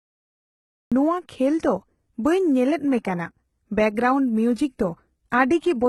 ᱱᱚᱣᱟ ᱠᱷᱮᱞᱮᱫᱟ ᱵᱟᱹᱧ ᱧᱮᱞᱮᱫ ᱢᱮ ᱠᱟᱱᱟ ᱾ ᱵᱮᱠᱜᱨᱟᱣᱩᱱᱰ ᱢᱤᱣᱡᱤᱠ ᱫᱚ ᱟᱹᱰᱤᱜᱮ